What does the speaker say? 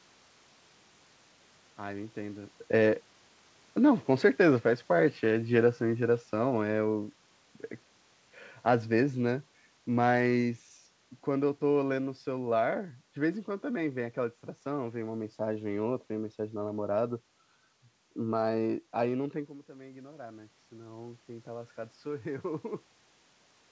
Ah, eu entendo. É, não, com certeza, faz parte. É de geração em geração, é o, às vezes, né? Mas quando eu tô lendo no celular, de vez em quando também vem aquela distração, vem uma mensagem em outra, vem uma mensagem na namorada, mas aí não tem como também ignorar, né? Que senão quem tá lascado sou eu.